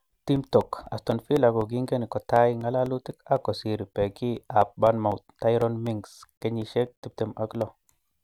(Teamtalk) Aston Villa kokingeni kotai ngalalutik ak kosir Beki ab Bournemouth Tyrone Mings,26.